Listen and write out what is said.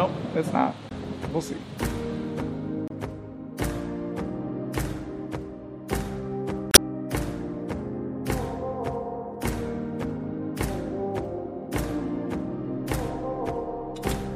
Nope, it's not. We'll see.